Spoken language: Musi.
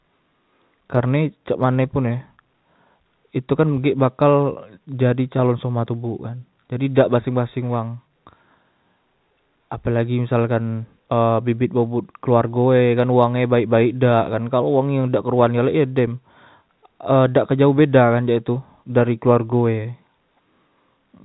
karne cak mane pun e itukan gek bakal jadi calon soma tobo kan jadi dak baseng baseng wang ape lagi misalkan e bibit bobot keluargoe kan e wang e baek baek dak kalok wonge yang dak keruan gale yo dem e dak ke jaoh beda kan cak itu dari keluargo e